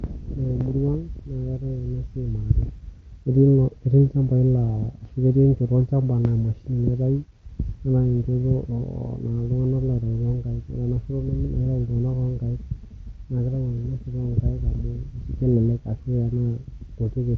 Ore temurua ang naa keetae entoki naijio ena keetae njooyo olchambai natii irpaek neeku keuni